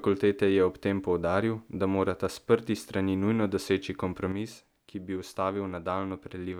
fakultete je ob tem poudaril, da morata sprti strani nujno doseči kompromis, ki bi ustavil nadaljnjo prelivanje